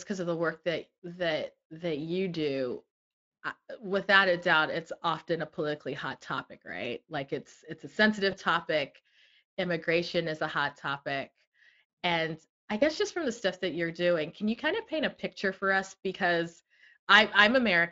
because of the work that that that you do without a doubt it's often a politically hot topic right like it's it's a sensitive topic immigration is a hot topic and i guess just from the stuff that you're doing can you kind of paint a picture for us because I, i'm american